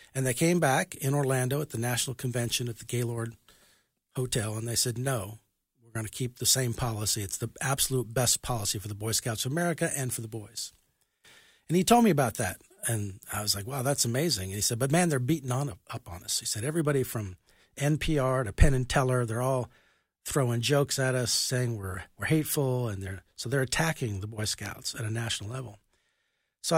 And they came back in Orlando at the National Convention at the Gaylord Hotel and they said, No, going to keep the same policy. It's the absolute best policy for the Boy Scouts of America and for the boys. And he told me about that. And I was like, wow, that's amazing. And he said, but man, they're beating on up on us. He said, everybody from NPR to Penn and Teller, they're all throwing jokes at us, saying we're, we're hateful. And they're, so they're attacking the Boy Scouts at a national level. So